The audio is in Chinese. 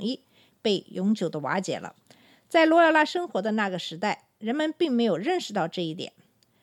一被永久的瓦解了。在罗亚拉生活的那个时代，人们并没有认识到这一点。